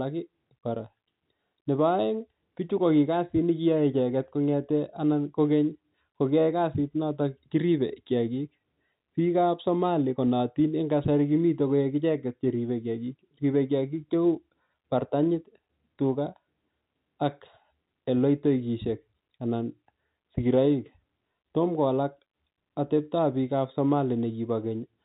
kora. Nebo aeng, bichu ko ki kasit ne kiyae icheket kongete anan ko keny, ko kiyae kasit notok kiribe kiyagik. Biikap Somali konaatin en kasari kimite koek icheket cheribe kiyagik. Ribe kiyagik cheu bartanyit, tuga ak eloitoigisiek anan sigiroik. Tomkowalak ateptop biikap Somali nekibo keny